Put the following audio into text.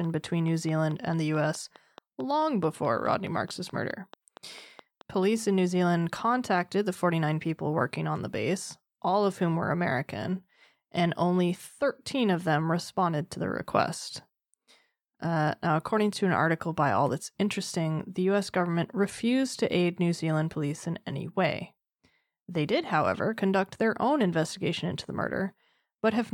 between New Zealand and the US long before Rodney Marks's murder. Police in New Zealand contacted the 49 people working on the base, all of whom were American, and only 13 of them responded to the request. Uh, now, according to an article by All That's Interesting, the US government refused to aid New Zealand police in any way. They did, however, conduct their own investigation into the murder, but have